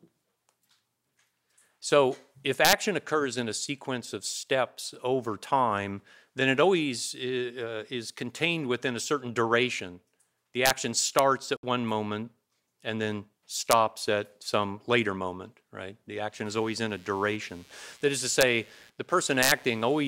So if action occurs in a sequence of steps over time, then it always uh, is contained within a certain duration. The action starts at one moment and then stops at some later moment, right? The action is always in a duration. That is to say, the person acting